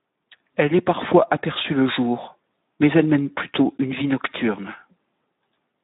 Elle est parfois aperçu le jour, mais elle mène plutôt une vie nocturne.